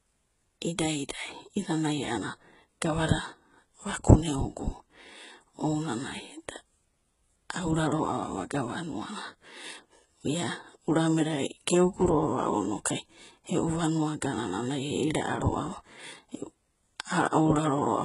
Idai idai, i'inana a'anana gavada vakuna eogu ounanai aura roava va gana vanuana, ia iurameda geogu roava ana ounanaikau e'u vanua ganana e'ira'a roava, a'a aoraro roava